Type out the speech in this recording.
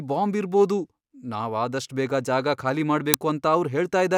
bomb ಇರ್ಬೋದು, ನಾವ್ ಆದಷ್ಟ್ ಬೇಗ ಜಾಗ ಖಾಲಿ ಮಾಡ್ಬೇಕು ಅಂತ ಅವ್ರ್ ಹೇಳ್ತಾ